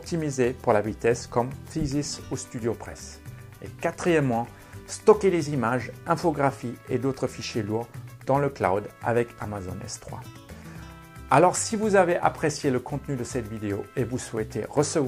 optimisé pour la vitesse comme Thesis ou Studio Press. Et quatrièmement, stocker les images, infographies et d'autres fichiers lourds dans le cloud avec Amazon S3. Alors si vous avez apprécié le contenu de cette vidéo et vous souhaitez recevoir